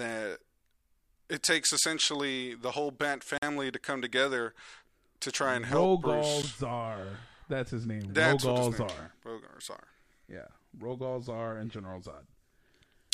that it takes essentially the whole Bat family to come together to try and help Rogol Bruce. Zaar. That's his name. That's Rogol his name. Zaar. Rogol Zaar. Yeah, Rogol Zaar and General Zod.